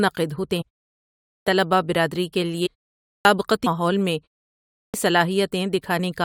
منعقد ہوتے طلبہ برادری کے لیے مسابقتی ماحول میں صلاحیتیں دکھانے کا